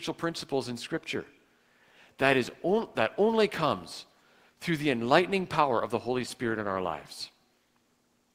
principles in Scripture. That, is on, that only comes through the enlightening power of the Holy Spirit in our lives.